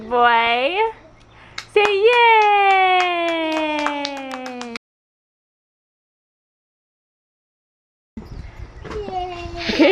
boy. Say yay. Yay.